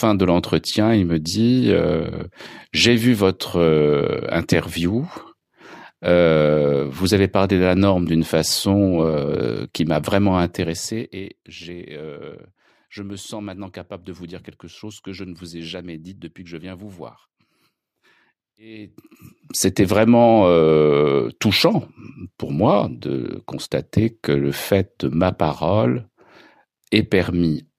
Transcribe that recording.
fin de l'entretien, il me dit euh, J'ai vu votre euh, interview. vous avez parlé de la norme d'une façon qui m'a vraiment intéressé et je me sens maintenant capable de vous dire quelque chose que je ne vous ai jamais dit depuis que je viens vous voir. Et c'était vraiment touchant pour moi de constater que le fait de ma parole est permis